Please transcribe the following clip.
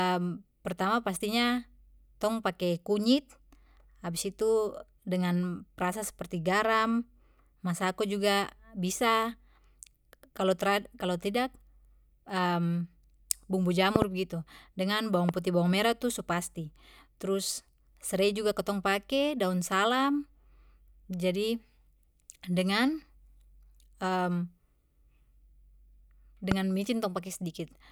pertama pastinya tong pake kunyit habis itu dengan rasa seperti garam masako juga bisa kalo tra kalo tidak bumbu jamur begitu dengan bawang putih bawang merah tuh su pasti trus serei juga kitong pake daun salam jadi dengan dengan micin tong pake sedikit